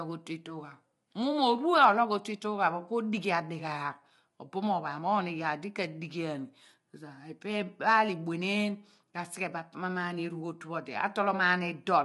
otu iitugha pho po odighi adi ghaagh obumoony pho amoghni yar di ka dighiani kos ipe ebal ibueneen ka sighe bo apamamani emgh otu pho odi atolomani dol